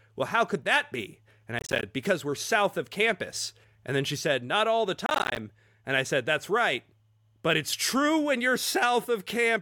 well, how could that be? And I said, because we're south of campus. And then she said, not all the time. And I said, that's right. But it's true when you're south of